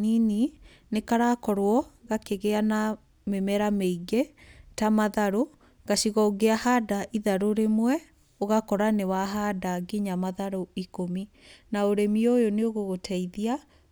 kanini nĩ karakorwo gakĩgĩa mĩmera mĩingĩ ta matharũ. Gacigo ũngĩahanda itharũ rĩmwe ũgakora nĩ wahanda nginya matharũ ikũmi. Na ũrĩmi ũyũ nĩ ũgũgũteithia